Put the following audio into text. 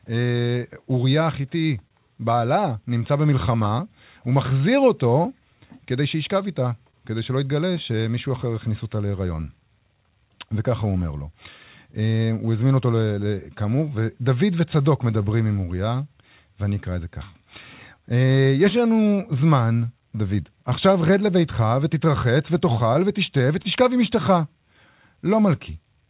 אה, אוריה החיתי, בעלה, נמצא במלחמה, הוא מחזיר אותו כדי שישכב איתה, כדי שלא יתגלה שמישהו אחר הכניס אותה להיריון. וככה הוא אומר לו. אה, הוא הזמין אותו, כאמור, ודוד וצדוק מדברים עם אוריה, ואני אקרא את זה כך. יש לנו זמן דוד, עכשיו רד לביתך ותתרחץ ותאכל ותשתה ותשכב עם אשתך. לא מלכי,